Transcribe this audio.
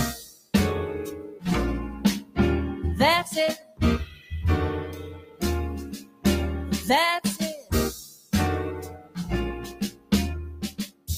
That's it.